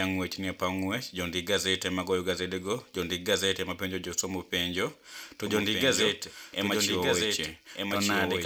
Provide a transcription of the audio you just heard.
janig'wech nii e paw nig'wech, jonidik gaset ema goyo gasedego, jonidik gaset ema penijo josomo penijo, to jonidik gaset ema chiwo weche, to niade